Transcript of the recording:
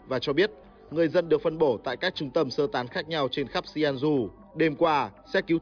và cho biết người dân được phân bổ tại các trung tâm sơ tán khác nhau trên khắp Sianju. Đêm qua, xe cứu